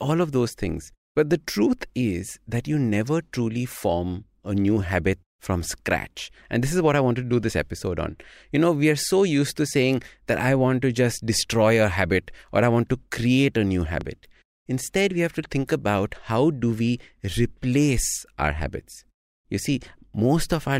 all of those things. But the truth is that you never truly form a new habit from scratch. And this is what I want to do this episode on. You know, we are so used to saying that I want to just destroy a habit or I want to create a new habit. Instead, we have to think about how do we replace our habits? You see, most of our